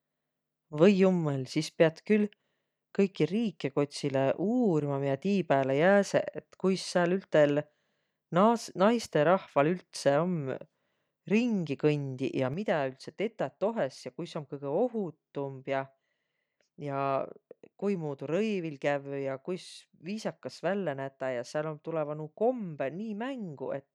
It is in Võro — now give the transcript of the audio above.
Või jummal, sis piät külh kõiki riike kotsilõ uurma, miä tii pääle jääseq, et kuis sääl ütel naas- naistõrahval üldse om ringi kõndiq ja midä üldse tetäq tohes ja kuis om kõgõ ohutumb ja. Ja kuimuudu rõivil kävvüq ja kuis viisakas vällä nätäq ja. Sääl om, tulõvaq nuuq kombõq nii mängo, et.